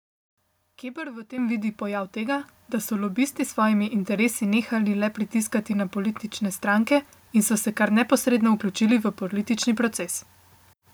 Keber v tem vidi pojav tega, da so lobisti s svojimi interesi nehali le pritiskati na politične stranke in so se kar neposredno vključili v politični proces.